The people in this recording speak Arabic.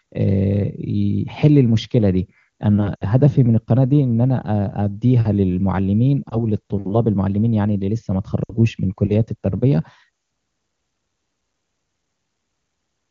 آه، يحل المشكلة دي انا هدفي من القناة دي ان انا أ- اديها للمعلمين او للطلاب المعلمين يعني اللي لسه ما تخرجوش من كليات التربية